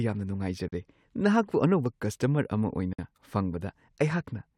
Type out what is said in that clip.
ꯌꯥꯝꯅ ꯅꯨꯡꯉꯥꯏꯔꯦ! ꯅꯍꯥꯛꯄꯨ ꯑꯅꯧꯕ ꯀꯁꯇꯃꯔ ꯑꯃ ꯑꯣꯏꯅ ꯐꯪꯕꯗ ꯑꯩꯍꯥꯛꯅ